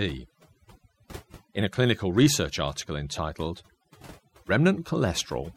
In a clinical research article entitled Remnant Cholesterol